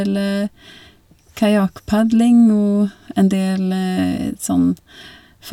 kajakpadling og en del sånn